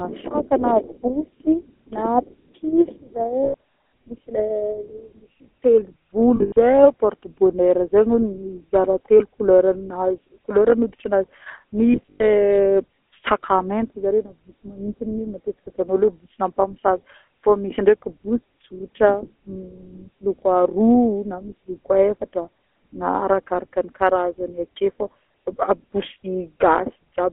saka na bosy na piso ozy zehe: misy le misy telo volo ze porte bônera ze ogno mizara telo couleur nazy couleur ny hoditra anazy, misy le saka mainty na bosy mahintigny matetiky atôn'olo hoe bosina ampamosavy fô misy ndreky bosy tsotra m- misy loko aroa na misy loko efatra na arakarakan'ny karazany akeo fô a-bosy gasy jiaby